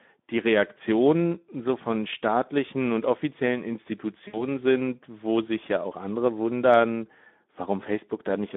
die Reaktionen so von staatlichen und offiziellen Institutionen sind, wo sich ja auch andere wundern, warum Facebook da nicht